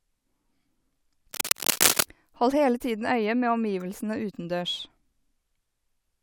Hold hele tiden øye med omgivelsene utendørs.